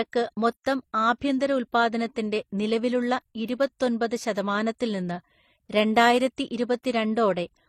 നിരക്ക് മൊത്തം ആഭ്യന്തര ഉല്പ്പാദനത്തിന്റെ നിലവിലുള്ള ഇരുപത്തോന്‍പത് ശതമാനത്തില്‍ നിന്ന്, രണ്ടായിരത്തിഇരുപത്തിരണ്ട് ഓടെ